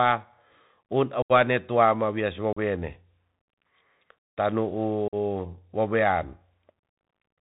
nepa un oane tuama wias wowene tanu u wowean